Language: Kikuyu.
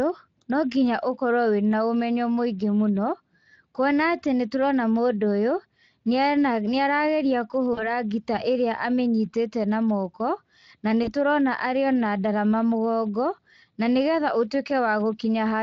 nonginya ũkorwo wĩna ũmenyo mũingĩ mũno, kuona atĩ nĩtũrona mũndũ ũyũ, niena nĩarageria kũhũra ngita ĩrĩa amĩnyitĩte na moko, na nĩtũrona arĩ ona ndarama mũgongo, na nĩgethe ũtuike wa gũkinya